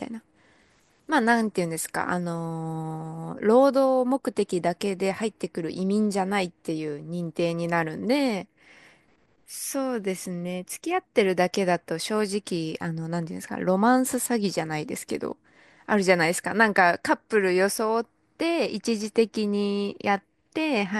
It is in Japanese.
いな。まあ、なんて言うんですか。あのー労働目的だけで入ってくる移民じゃないっていう認定になるんで、そうですね。付き合ってるだけだと正直、あの、なんていうんですか。ロマンス詐欺じゃないですけど、あるじゃないですか。なんか、カップル装って、一時的にやって、は